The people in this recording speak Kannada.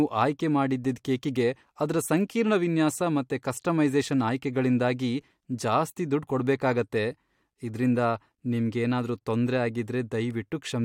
ಆಯ್ಕೆ ಮಾಡಿದ್ದಿದ್ ಕೇಕಿಗೆ ಅದ್ರ ಸಂಕೀರ್ಣ ವಿನ್ಯಾಸ ಮತ್ತೆ ಕಸ್ಟಮೈಸೇ಼ಷನ್ ಆಯ್ಕೆಗಳಿಂದಾಗಿ ಜಾಸ್ತಿ ದುಡ್ಡ್ ಕೊಡ್ಬೇಕಾಗತ್ತೆ. ಇದ್ರಿಂದ ನಿಮ್ಗೇನಾದ್ರೂ ತೊಂದ್ರೆ ಆಗಿದ್ರೆ ದಯ್ವಿಟ್ಟು ಕ್ಷಮ್ಸಿ.